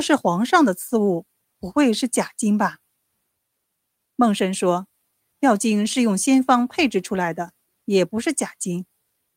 是皇上的赐物，不会是假精吧？”孟生说：“药精是用仙方配制出来的，也不是假精。